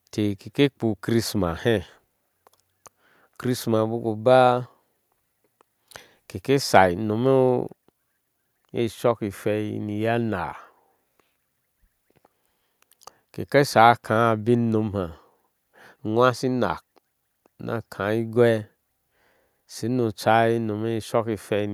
intech keke kphuu u krisima he krisma bruku baa keke shai nomo eshokihwei niyo naa keke sha akhaa abin unim ha ke hwashi inkna khaa igwe shir ni ochai nome shoki hei